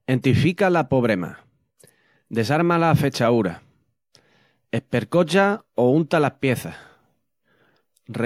Entifica la pobrema, desarma la fechaúra, espercocha o unta las pieças,